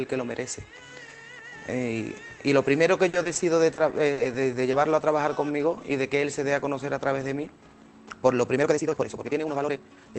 que lo merece. Eh, y lo primero que yo decido de llevarlo a trabajar conmigo y de que él se dé a conocer a través de mí por lo primero que decido es por eso, porque tiene unos valores